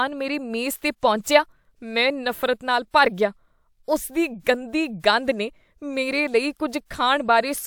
ਮੇਰੇ ਮੇਜ਼ 'ਤੇ ਪਹੁੰਚਿਆ, ਮੈਂ ਨਫ਼ਰਤ ਨਾਲ ਭਰ ਗਿਆ, ਉਸਦੀ ਗੰਦੀ ਗੰਧ ਨੇ ਮੇਰੇ ਲਈ ਕੁੱਝ ਖਾਣ ਬਾਰੇ